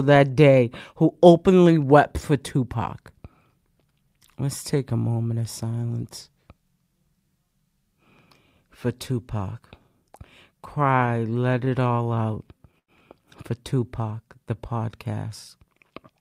that day who openly wept for Tupac. Let's take a moment of silence for Tupac. Cry, Let It All Out for Tupac, the podcast.